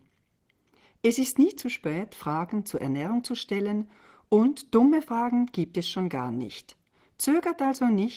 Es ist nie zu spät, Fragen zur Ernährung zu stellen und dumme Fragen gibt es schon gar nicht. Zögert also nicht,